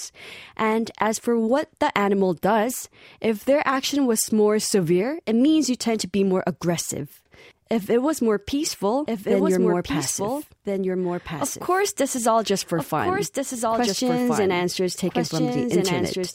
And as for what the animal does, if their action was more severe, it means you tend to be more aggressive. If it was more peaceful, then you're more passive. Of course, this is all just for fun. Questions and answers taken from the internet.